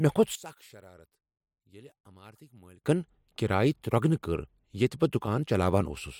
مےٚكھو٘ت سخ شرارت ییٚلہ عٮ۪مارتٕكۍ مٲلکن کرایہ ترٛۄگنہٕ کٔر ییٚتہ بہٕ دکان چلاوان اوسٗس ۔